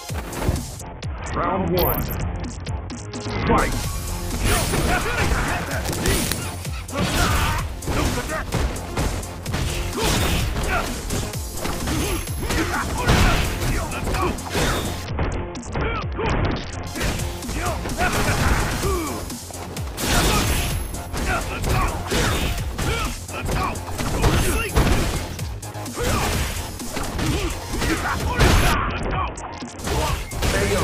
Round one. Fight!